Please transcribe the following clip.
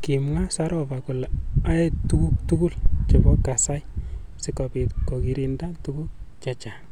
Kimwa Sarova kole ae tuku tukul chebo. kasai sikobit kokirinda tukuk chechang.